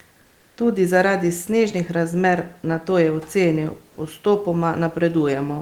Tudi zaradi snežnih razmer, nato je ocenil: "Postopoma napredujemo.